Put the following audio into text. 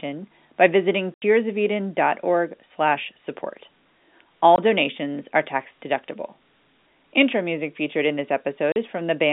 by visiting tearsofeden.org/support. All donations are tax deductible. Intro music featured in this episode is from the